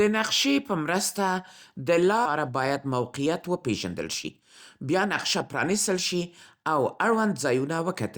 نقشې په مرسته د لارې لپاره، لومړی باید موقعیت وپیژندل شي، بیا نقشه پرانستل شي او اړوند ځایونه وکتل